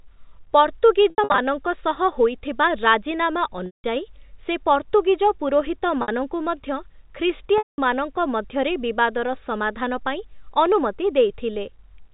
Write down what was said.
ପର୍ତ୍ତୁଗୀଜମାନଙ୍କ ସହ ହୋଇଥିବା ରାଜିନାମା ଅନୁଯାୟୀ ସେ ପର୍ତ୍ତୁଗୀଜ ପୁରୋହିତମାନଙ୍କୁ ମଧ୍ୟ ଖ୍ରୀଷ୍ଟିୟାନମାନଙ୍କ ମଧ୍ୟରେ ବିବାଦର ସମାଧାନ ପାଇଁ ଅନୁମତି ଦେଇଥିଲେ ।